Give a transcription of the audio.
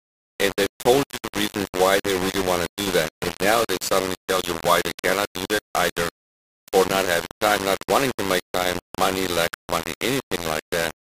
And they've told you the reasons why they really want to do that. And now they suddenly tell you why they cannot do that, either for not having time, not wanting to make time, money, lack of money, anything like that.